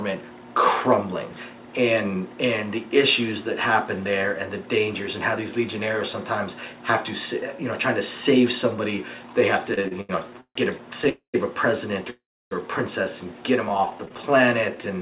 crumbling and and the issues that happen there and the dangers and how these legionnaires sometimes have to you know trying to save somebody they have to you know get a save a president or a princess and get them off the planet and,